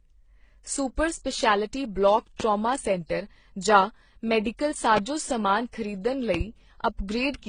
super speciality block trauma centre ਜਾਂ medical ਸਾਜ਼ੋ ਸਮਾਨ ਖ਼ਰੀਦਣ ਲਈ ਅਪਗ੍ਰੇਡ